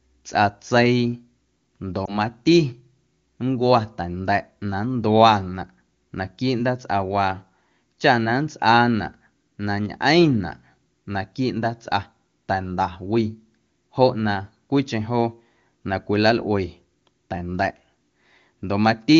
tsꞌatseii ndoꞌ mati nncwo̱ ta̱nda̱ꞌ na nnduanaꞌ naquiiꞌ ndaatsꞌawaa chaꞌ na nntsꞌaanaꞌ na ñꞌeⁿnaꞌ naquiiꞌ ndaatsꞌa tandawii joꞌ na cwiicheⁿ joo na cwilalꞌue ta̱nda̱ꞌ ndoꞌ mati